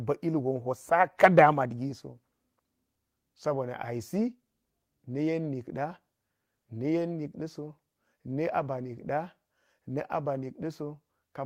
ba̱ ilgon po saka – damat giso. Sa bonna a yisi na yen na̱k ɗa na̱ yen na̱k ɗa so, na abana̱k ɗa na̱ a ba na̱k ɗa so,